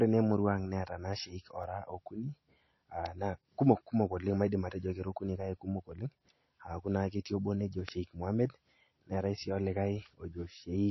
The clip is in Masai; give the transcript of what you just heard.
naa emurua aang' neata Sheikh oraa okuni, anaa kumok, kumok oleng' maidim atejo kera okuni, kake kumok oleng' aaku naa naa ketii obo oji Sheikh Mohamed, neatai sii olikai oji Sheikh